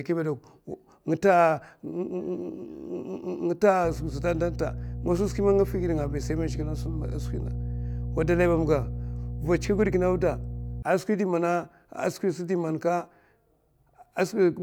kaɓi nga ta wa dlay mamga va cho giè kinè auda a skwi